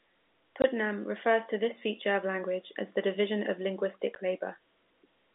Putnam refers to this feature of language as "the division of linguistic labor".